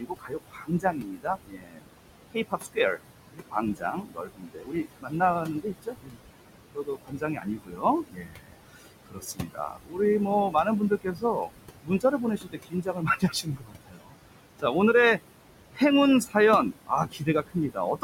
아니고 가요광장입니다. 예, K-pop 스퀘어 예, 광장 넓은데 우리 만나는 데 있죠? 예. 그, 그 관장이 아니고요. 예. 그렇습니다. 우리 뭐 많은 분들께서 문자를 보내실 때 긴장을 많이 하시는 것 같아요. 자, 오늘의 행운 사연, 아, 기대가 큽니다. 어떤